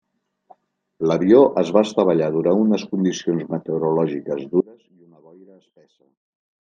L'avió es va estavellar durant unes condicions meteorològiques